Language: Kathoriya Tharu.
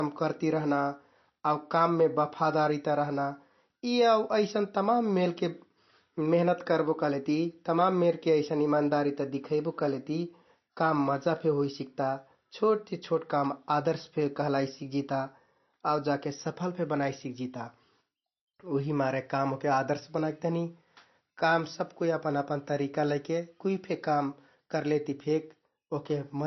करति रहना आउ काममे बफादारिता रहना । यि आउ अइसन तमान मेलके मेहनत करबो कहलेति तमान मेरके अइसन इमान्दारिता दिखैबो कहलेति काम मजा फे होइ सिकता । छोट ति छोट काम आदर्श फे कहलाइ सिकजिता आउ जाके सफल फे बनाइ सिकजिता । उहिमारे काम ओहके आदर्श बनाइक तहनि काम सबकुइ अपन अपन तरिका लैके कुइ फे काम करलेति फेक ओहके